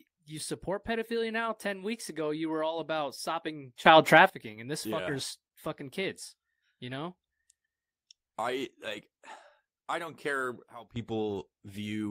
you support pedophilia now. Ten weeks ago, you were all about stopping child trafficking, and this yeah. fucker's fucking kids. You know. I like I don't care how people view